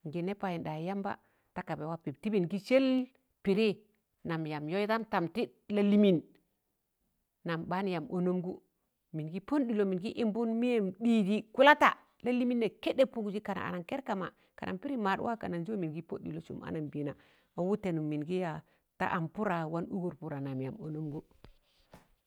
n gị nẹ paƴịnɗaị yamba ta kaba waa pịp tịbị n gị sẹl pịdịị nam yam yọịdam tam lalịmịịn nam ɓan yam ọnọmgụ min gi pọd ɗịlọ mịn gị yịmbụn mịyẹm di̱jị kụlata lalịmịịn nẹ kẹdẹ pụgjị kan anaṇ kẹr kama kanan pịdị maad waa kanan sọ mịn gị pọd ɗịlọ sụm anambẹẹna mọ wụtẹnum mịn gị yaa ta am pụrra wan wụgor pụra nam yam ọnọmgụ.